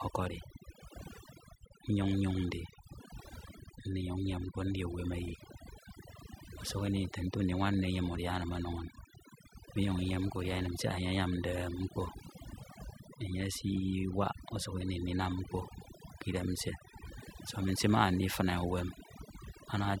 ọkori nnyin nyọñ ndi ndinyiñ nyem mkpo ndia k'uwemeyi usuk ini nte ntu ndi, nwan nni enyem udia enim ono inñ minyuñ inyemke udia siak enye anyamde mkpo enye esiwak usuk ini ndiman mkpo k'idem nsie do ami nsimaha ndifinae uwem